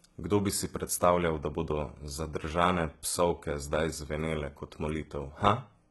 Kdo bi si predstavljal, da bodo zadržane psovke zdaj zvenele kot molitev, ha?